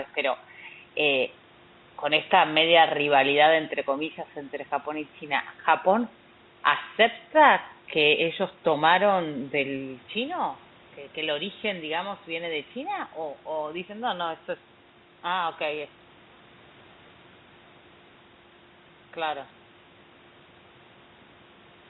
pero eh, con esta media rivalidad, entre comillas, entre Japón y China, ¿Japón acepta que ellos tomaron del chino? ¿Que, que el origen, digamos, viene de China? ¿O, o dicen, no, no, esto es... Ah, ok, eh, claro,